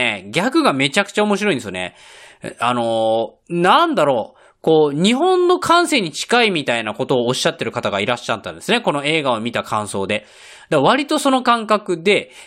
ね、ギャグがめちゃくちゃ面白いんですよね。あのー、なんだろう。こう、日本の感性に近いみたいなことをおっしゃってる方がいらっしゃったんですね。この映画を見た感想で。だ割とその感覚で、